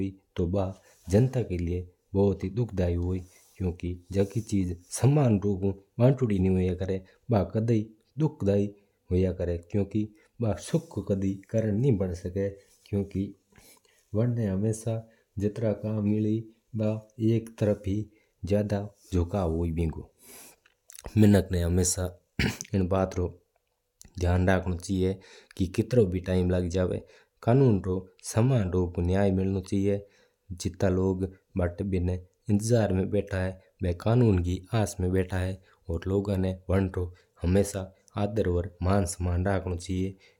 हुई तो वो जनता री वस्ता दुख दायी हुई और सही कोण